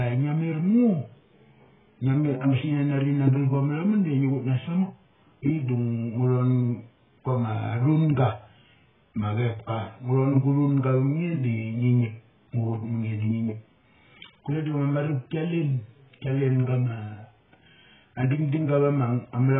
ngia mer mango ngia mer abes ngia na nari na gal guamathamun da ngi chut na amukik dongothon guama thunga ma chepka. Ngu thon go thunga va nge da ngi ngip. Ngu vhut mange duninge ngip kule da chama marupki chialen. Kia lengama ading ding ga avama nga avamathamun